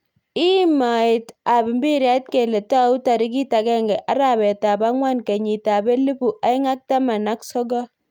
iimMaet ab mpiret kele tou tarik akenge arawet ab angwan kenyit ab elipu aeng ak taman ak sokol.